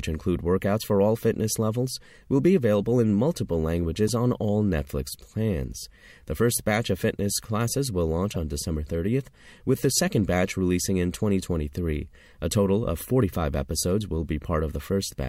include workouts for all fitness levels, will be available in multiple languages on all Netflix plans. The first batch of fitness classes will launch on December 30th, with the second batch releasing in 2023. A total of 45 episodes will be part of the first